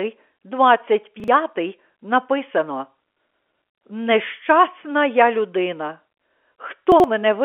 25 написано. Нещасна я людина. Хто мене